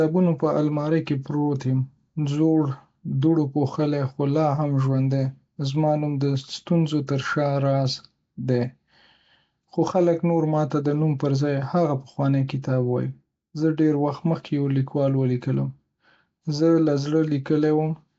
کتابونو په المارۍ کې پروت یم، زوړ، دوړو پوښلی، خو لا هم ژوندی. زما نوم "د ستورو تر شا راز" دی، خو خلک نور ماته د نوم پر ځای، "هغه پخوانی کتاب" وايي. زه ډېر وخت مخکې یو لیکوال ولیکم، هغه زه له زړه لیکلی وم.